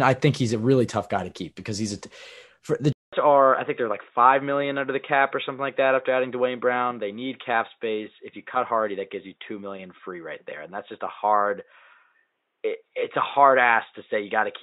I think he's a really tough guy to keep because he's a for, the Jets are, I think they're like five million under the cap or something like that after adding Duane Brown. They need cap space. If you cut Hardy, that gives you two million free right there, and that's just a hard. It, it's a hard ass to say you got to